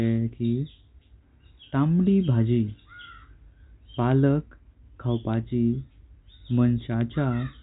की ताबडी भाजी पालक खवपाची माणसाच्या।